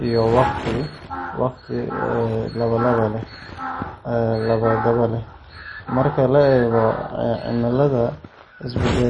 iyo waqti labadaba leh. Marka la eego cimilada